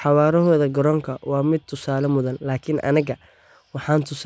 Xawaarahooda garoonka waa mid tusaale mudan, laakiin annagana waxaan tusey